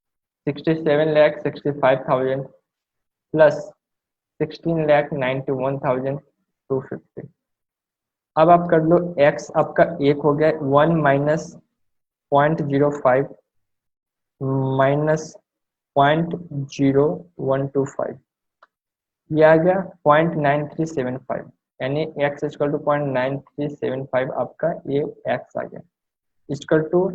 sixty seven lakh sixty five thousand plus sixteen lakh ninety one thousand two fifty अब आप कर लो एक्स आपका एक हो गया one minus point zero five minus point zero one two five ये आ गया point nine three seven five यानी X equal to point nine three seven five आपका ये एक्स आ गया इजकल टू